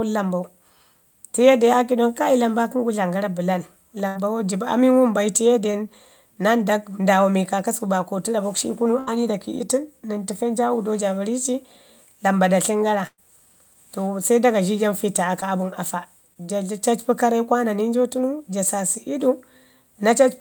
kunu lambau. Tiye deu aa kiiɗau nəni “kai lamba kəm gu dlamən gara bəlan". Lambau jibu amai ngum bai, tiye den naa ndak ndaawa mii kaakasku baakotu rabok shi ii kunu aa ni da ki'i təni nən təfen jaa wudau nda barici, lamba da tlən gara. To se da gazhi jan fiito aƙa abən afa, ja cacpu karre kwananin ja tənu ja sasəic du, no cacpu